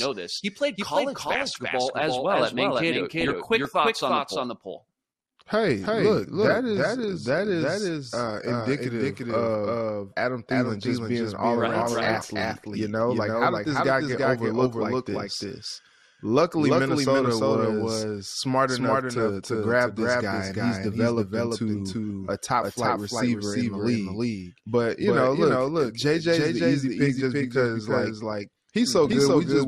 know this, he played college basketball as well at Mankato. Your quick thoughts on the poll? Hey, look, that is that is uh indicative of Adam Thielen just being an all around right? athlete, you know? Like how did this guy get overlooked like this? Luckily Minnesota was smart enough to to grab this guy and he's developed into a top flight receiver in the league. But, you know, look, JJ is the easy pick just because like he's mm-hmm. so good, we just